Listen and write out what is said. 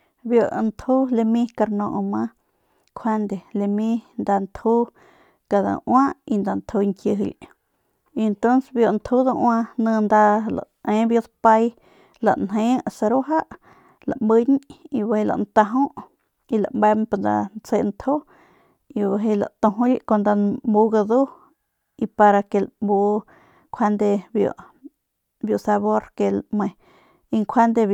Biu ntju lami karnu ma njuande lami nda nju kadaua y nda nju ñkijiyl y ntuns biu nju daua lae biu dapay lanjes ruaja lamiñ y bijiy lantajau y lamemp nda ntse nju y bijiy latujuly cun nda nmu gadu y para que lamu njuande biu sabor que lame y njuande